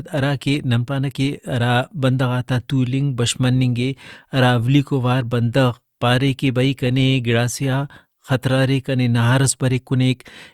ہراکہ نن پانہ کہ ہرا بندغاتا تولنگ بش مننگ ئے ہرا اولیکو وار بندغ پارے کہ بھئی کنے گڑاسے آ خطرہ ارے کنے نہار ئس بریک کُنیک